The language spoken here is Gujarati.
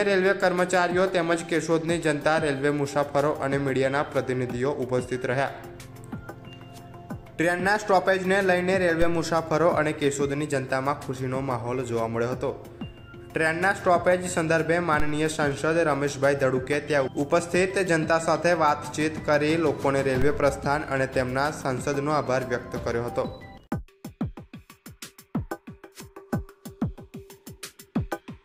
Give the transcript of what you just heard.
રેલવે કર્મચારીઓ તેમજ કેશોદની જનતા રેલવે મુસાફરો અને મીડિયાના પ્રતિનિધિઓ ઉપસ્થિત રહ્યા ટ્રેનના સ્ટોપેજને લઈને રેલવે મુસાફરો અને કેશોદની જનતામાં ખુશીનો માહોલ જોવા મળ્યો હતો ટ્રેનના સ્ટોપેજ સંદર્ભે માનનીય સાંસદ રમેશભાઈ ધડુકે ત્યાં ઉપસ્થિત જનતા સાથે વાતચીત કરી લોકોને રેલવે પ્રસ્થાન અને તેમના સાંસદનો આભાર વ્યક્ત કર્યો હતો